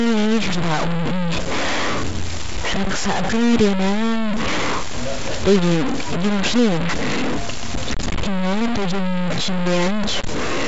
niniexdaw' rakzakeng nan to yinꞌ noxnia yenan to yinꞌ chile anch,